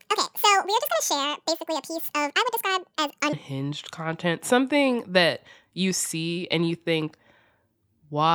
Okay, so we're just going to share basically a piece of, I would describe as unhinged content, something that you see and you think,